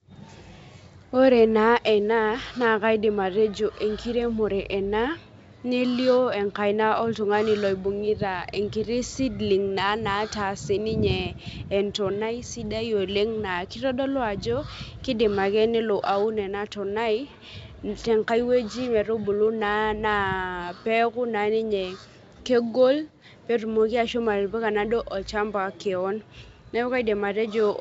Ore na ena na kaidim atejo enkiremore ena nelio enkaina oltungani oibunguta seedlings [cs[ metaa ta sininye entonai sidai oleng na kitodolu ajo kidim ake nelo aun enatonai tenkae wueji metubulu neaku na ninye kegol netumoki ninye ashomo atipika olchamba enkare neaku kaidim atejo